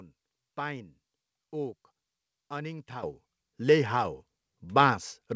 पाइन, oak, अनिङथाउ, लेइहाओ, बाँस